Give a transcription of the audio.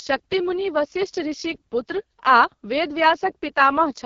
शक्तिमुनि वसिष्ठऋषिक पुत्र आ वेदव्यासक पितामह